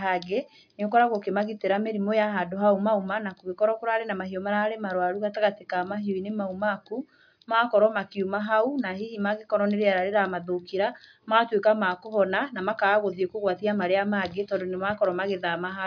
hangĩ, nĩ ũkoragwo ũkĩmagitĩra mĩrimũ ya handũ hau mauma, na kũngĩkorwo kũrarĩ na mahiũ mararĩ maruaru gatagatĩ ka mahiũ mau maku, magakorwo makiuma haũ, na hihi mangĩkorwo nĩ rĩera rĩramathũkĩra, magatuĩka ma kũhona, na makaga gũthiĩ kũgwatia marĩa mangĩ tondũ nĩ makorwo magĩthama